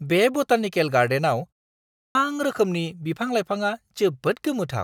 बे बटानिकेल गार्डेनआव रोखोमनि बिफां-लाइफाङा जोबोद गोमोथाव!